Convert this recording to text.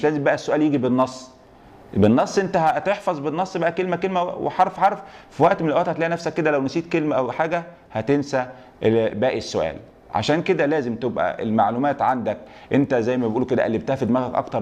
لازم بقى السؤال يجي بالنص بالنص انت هتحفظ بالنص بقى كلمه كلمه وحرف حرف في وقت من الاوقات هتلاقي نفسك كده لو نسيت كلمه او حاجه هتنسى باقي السؤال عشان كده لازم تبقى المعلومات عندك انت زي ما بيقولوا كده قلبتها في دماغك اكتر